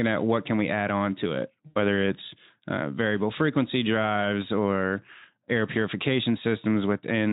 at what can we add on to it, whether it's uh, variable frequency drives or air purification systems within,